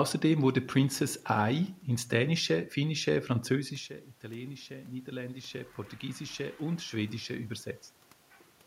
Außerdem wurde "Princess Ai" ins Dänische, Finnische, Französische, Italienische, Niederländische, Portugiesische und Schwedische übersetzt.